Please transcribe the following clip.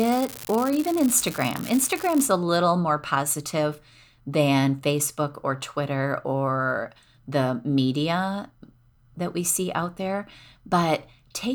quit, or even Instagram. Instagram's a little more positive than Facebook or Twitter or the media that we see out there. But take